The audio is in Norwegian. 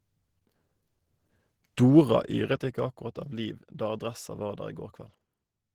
Dora yret ikke akkurat av liv da adressa var der i går kveld.